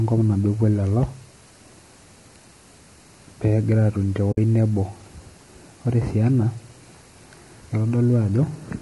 enkop nabo epuo lelo peegira atoni tewei nebo Ore sii ena itodolu ajo